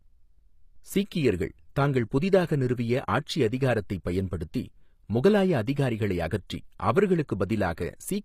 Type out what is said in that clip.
சீக்கியர்கள் தாங்கள் புதிதாக நிறுவிய ஆட்சியதிகாரத்தைப் பயன்படுத்தி முகலாய அதிகாரிகளை அகற்றி அவர்களுக்குப் பதிலாக